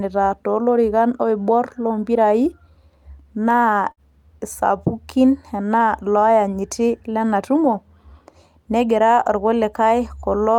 tolorikan oibor lompirai, naa isapukin, enaa iloyanyiti lenatumo, negira irkulikae kulo